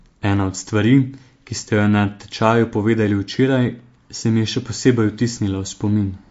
Ena od stvari, ki ste jo na tečaju povedali včeraj, se mi je še posebej vtisnila v spomin.